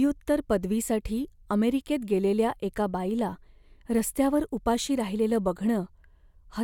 पदव्युत्तर पदवीसाठी अमेरिकेत गेलेल्या एका बाईला रस्त्यावर उपाशी राहिलेलं बघणं